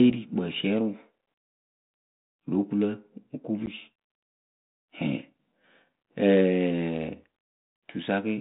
yée ri kpǝǝsiɛrɩʊ wǝ lóo ku lǝ okopi. tusa ke